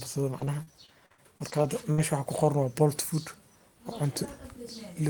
dalbato macnaha. Warkaadu meeshu ku hor nool Bolt Food waa cunto leh la